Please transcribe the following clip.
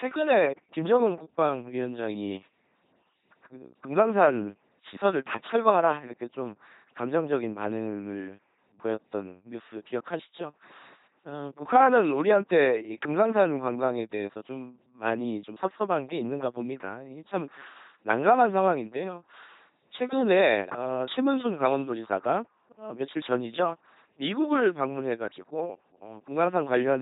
최근에 김정은 국방위원장이 그 금강산 시설을 다 철거하라 이렇게 좀 감정적인 반응을 보였던 뉴스 기억하시죠? 어, 북한은 우리한테 이 금강산 관광에 대해서 좀 많이 좀 섭섭한 게 있는가 봅니다. 이게 참 난감한 상황인데요. 최근에 어, 최문순 강원도지사가 어, 며칠 전이죠. 미국을 방문해가지고 어, 금강산